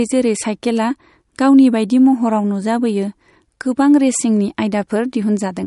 जेरै सायखेला गावनि बायदि महराव नुजाबोयो, गोबां रेसिंनि आयदाफोर दिहुनजादों।